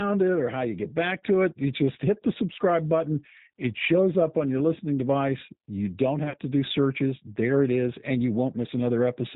it or how you get back to it. You just hit the subscribe button. It shows up on your listening device. You don't have to do searches. There it is. And you won't miss another episode.